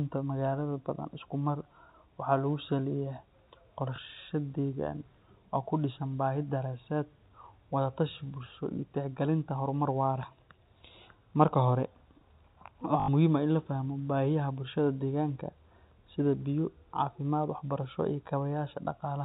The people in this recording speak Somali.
magaalada Badhan iskumar waxaa lagu saleeyaa qorshe deegaan oo ku dhisan baahi-daraasad, wada-tashi bulsho, iyo tixgelinta horumar waara. Marka hore, waxaa muhiim ah in la fahmo baahiyaha bulshada deegaanka sida biyo, caafimaad, waxbarasho, iyo kaabayaasha dhaqaalaha.